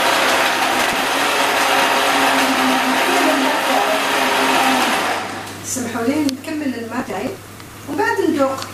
حوالين نكمل الماء تاعي ومن بعد ندوق